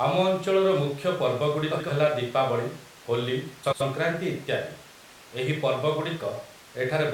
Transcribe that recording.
ଆମ ଅଞ୍ଚଳର ମୁଖ୍ୟ ପର୍ବ ଗୁଡ଼ିକ ହେଲା ଦୀପାବଳୀ, ହୋଲି, ସଂକ୍ରାନ୍ତି ଇତ୍ୟାଦି । ଏହି ପର୍ବଗୁଡ଼ିକ ଏଠାରେ